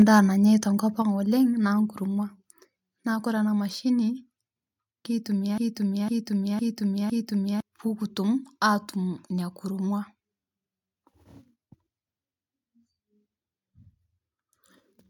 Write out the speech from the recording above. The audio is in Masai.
en'daa nanyae tenkop ang oleng naa enkurma. Naa oore eena mashini keitumiari pee kitum aatum iina kurma.